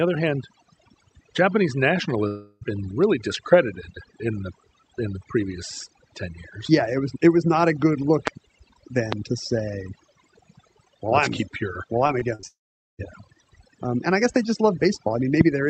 other hand, Japanese nationalism been really discredited in the in the previous 10 years. Yeah, it was it was not a good look then to say well, let's I'm, keep pure. Well, I'm against Yeah. Um, and I guess they just love baseball. I mean, maybe there